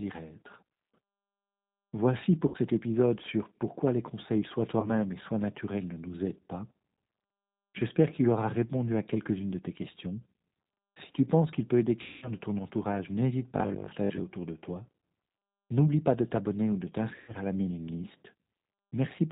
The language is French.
être. Voici pour cet épisode sur pourquoi les conseils Sois toi-même et Sois naturel » ne nous aident pas. J'espère qu'il aura répondu à quelques-unes de tes questions. Si tu penses qu'il peut aider de ton entourage, n'hésite pas à le partager autour de toi. N'oublie pas de t'abonner ou de t'inscrire à la mailing list. Merci pour